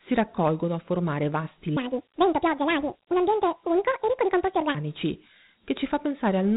si raccolgono a formare vasti laghi. Vento, piogge, laghi, un ambiente unico e ricco di composti organici, che ci fa pensare al